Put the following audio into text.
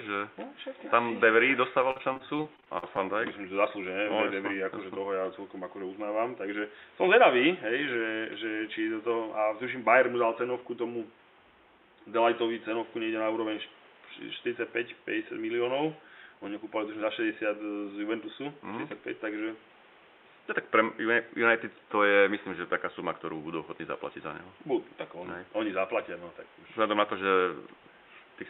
že no, tam asi. Devery dostával šancu a Van Dijk. Myslím, že zaslúžené, no, Devry, akože toho ja celkom akože uznávam, takže som zvedavý, hej, že, že či do toho, a tuším Bayern mu dal cenovku tomu Delightový cenovku niekde na úroveň 45-50 miliónov. Oni ho kúpali za 60 z Juventusu, mm. 65, takže... No tak pre United to je, myslím, že taká suma, ktorú budú ochotní zaplatiť za neho. Budú, tak on, oni zaplatia, no tak už. Vzhľadom na to, že tých